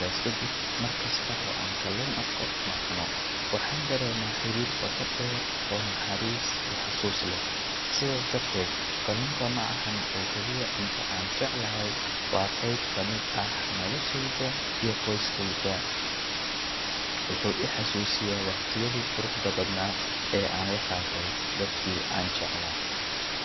kadibmarkasto oo aan kalluun arko ama cuno ,waxaan daremaa xariir qoto dheer oo naxariis iyo xasuus leh. Sidaas darteed kalluunka ma ahan oo kaliya cunto aan jeclahay ,waa qeyb kamid ah qoyskeyga iyo noloshyda. Waxuu i xasusiyaa waqtiyadii quruxda badnaa ee aan la qatay dadkii aan jeclaa .